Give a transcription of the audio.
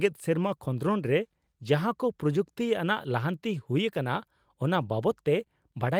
ᱡᱮᱜᱮᱫ ᱥᱮᱨᱢᱟ ᱠᱷᱚᱸᱫᱨᱚᱱ ᱨᱮ ᱡᱟᱦᱟ ᱠᱚ ᱯᱨᱚᱡᱩᱠᱛᱤ ᱟᱱᱟᱜ ᱞᱟᱦᱟᱱᱛᱤ ᱦᱩᱭ ᱟᱠᱟᱱᱟ ᱚᱱᱟ ᱵᱟᱵᱚᱫ ᱛᱮ ᱵᱟᱰᱟᱭ